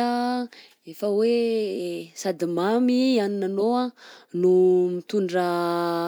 anh efa hoe sady mamy haninanao no mitondra